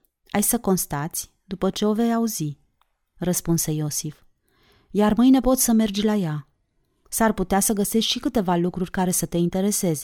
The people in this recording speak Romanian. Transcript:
Ai să constați după ce o vei auzi, răspunse Iosif. Iar mâine poți să mergi la ea. S-ar putea să găsești și câteva lucruri care să te intereseze.